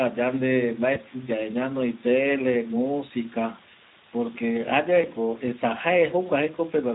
mbaeti yave ñanoi tele, musica porque jayaeko, esa jae jokua jeko peguako